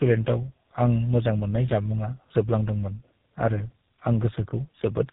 रेस्टुरेन्टाव आं मोजां मोननाय जामुंआ जोबलांदोंमोन आरो आं गोसोखौ जोबोद